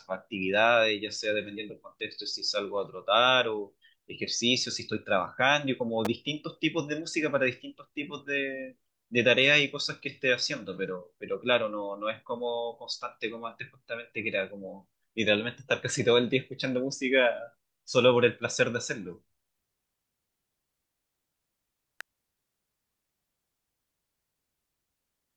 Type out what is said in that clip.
actividades, ya sea dependiendo del contexto, si salgo a trotar o ejercicio, si estoy trabajando, y como distintos tipos de música para distintos tipos de, de tareas y cosas que esté haciendo, pero, pero claro, no, no es como constante como antes justamente, que era como literalmente estar casi todo el día escuchando música solo por el placer de hacerlo.